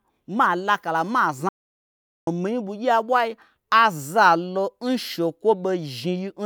ma laka ma zna minyi ɓugyi a ɓwai azalo n shekwo ɓei zhni nyi